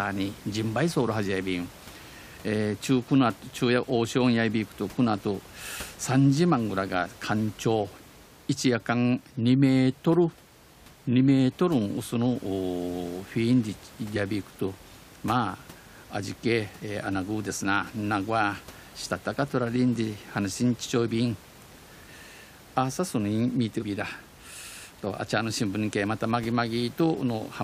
さに人売ソウルはじやびん、えー、中くな中や大潮やいびくとくなと3時万ぐらが干潮一夜間2メートル2メートルのそのフィンディディアビークとまあ味気、アナグですな名古屋したたかラリンディ話にちちょいびんさそのに見てびだとあちゃの新聞にけまたまぎまぎとの